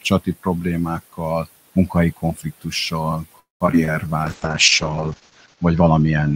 problémákkal, munkai konfliktussal, karrierváltással, vagy valamilyen